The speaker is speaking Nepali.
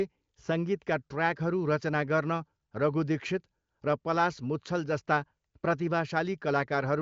सङ्गीतका ट्र्याकहरू रचना गर्न रघु दीक्षित र पलाश मुच्छल जस्ता प्रतिभाशाली कलाकारहरूलाई